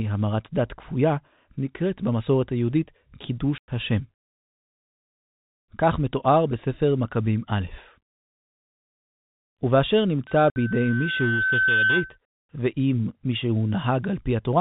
המרת דת כפויה נקראת במסורת היהודית קידוש השם. כך מתואר בספר מכבים א'. ובאשר נמצא בידי מישהו ספר הברית, ואם מישהו נהג על פי התורה,